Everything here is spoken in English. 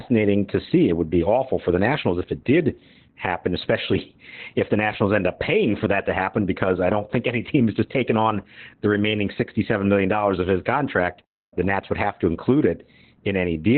fascinating to see. It would be awful for the Nationals if it did happen, especially if the Nationals end up paying for that to happen, because I don't think any team is just taking on the remaining $67 million of his contract. The Nats would have to include it in any